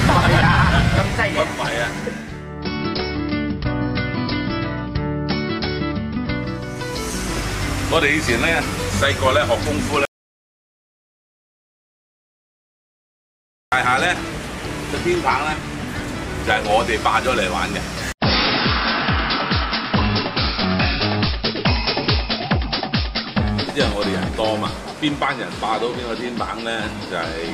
系啊，咁犀利？唔系啊。我哋以前咧细个咧学功夫咧，大厦咧，个天棚咧，就系我哋霸咗嚟玩嘅。因為我哋人多嘛，邊班人霸到邊個天板呢？就係